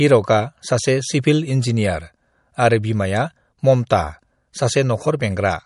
हीरकआ सासे civil engineer आरो बिमाया ममता, सासे नखर बेंग्रा।"